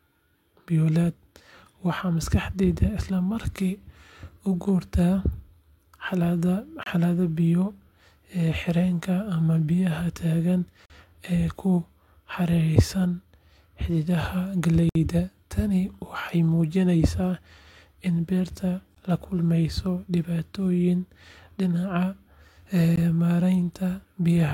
biyolad, waxa maskaxdaydu isla markiiba u guurtaa xaaladda biyo-xidheenka ama biyaha taagan ee ku hareeraysan xididdada galleyda. Tani waxay muujinaysaa in beertu la kulmeyso dhibaatooyin dhinaca maaraynta biyaha